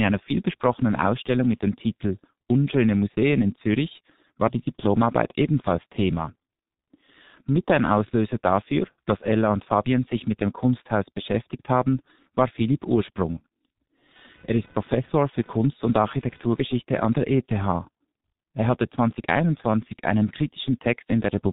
einer vielbesprochenen Ausstellung mit dem Titel Unschöne Museen in Zürich war die Diplomarbeit ebenfalls Thema. Mit ein Auslöser dafür, dass Ella und Fabian sich mit dem Kunsthaus beschäftigt haben, war Philipp Ursprung. Er ist Professor für Kunst- und Architekturgeschichte an der ETH. Er hatte 2021 einen kritischen Text in der